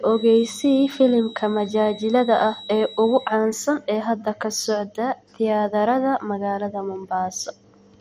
ogeysii filimka majaajilada ah ee ugu caansan ee hadda ka socda tiyaatarada magaalada mombasa